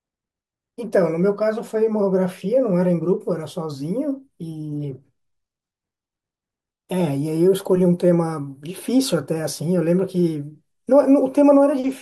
Então, no meu caso foi monografia, não era em grupo, era sozinho. E, é, e aí eu escolhi um tema difícil até, assim. Eu lembro que... Não, não, o tema não era